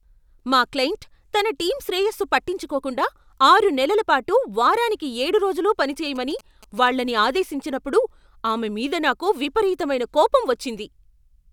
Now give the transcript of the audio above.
మా క్లయింట్ తన టీమ్ శ్రేయస్సు పట్టించుకోకుండా ఆరు నెలల పాటు వారానికి ఏడు రోజులూ పని చేయమని వాళ్ళని ఆదేశించినప్పుడు, ఆమె మీద నాకు విపరీతమైన కోపం వచ్చింది.